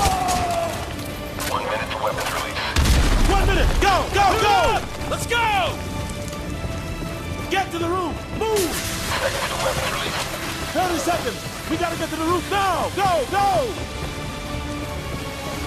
to the roof! Move! 30 seconds to weapons release. 30 seconds! We gotta get to the roof now! Go, go!